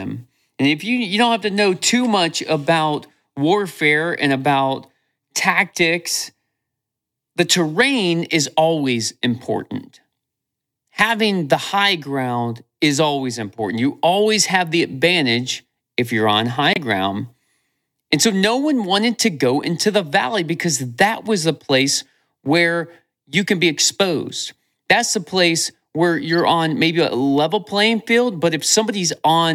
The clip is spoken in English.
them. And if you you don't have to know too much about warfare and about tactics, the terrain is always important. Having the high ground is always important. You always have the advantage if you're on high ground. And so no one wanted to go into the valley because that was the place where you can be exposed. That's the place where you're on maybe a level playing field, but if somebody's on